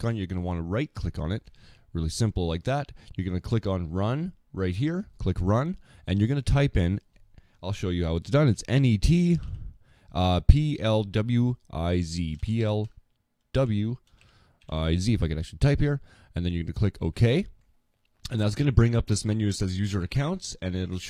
on it. You're going to want to right click on it. Really simple like that. You're going to click on run right here. Click run and you're going to type in, I'll show you how it's done. It's N-E-T uh, P-L-W-I-Z. P-L-W-I-Z if I can actually type here. And then you're going to click OK. And that's going to bring up this menu that says user accounts, and it'll show